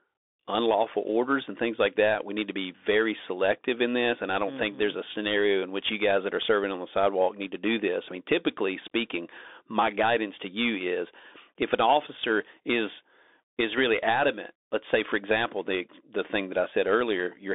unlawful orders and things like that. We need to be very selective in this. And I don't mm-hmm. think there's mm-hmm. a scenario in which you guys that are serving on the sidewalk need to do this. I mean, typically speaking, my guidance to you is if an officer is is really adamant. Let's say, for example, the the thing that I said earlier, you're